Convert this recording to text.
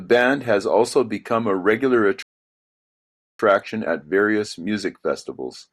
band has also become a regular attraction at various music festivals.